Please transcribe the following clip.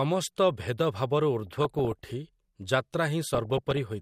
ସମସ୍ତ ଭେଦଭାବରୁ ଊର୍ଦ୍ଧ୍ଵକୁ ଉଠି, ଯାତ୍ରା ହିଁ ସର୍ବୋପରି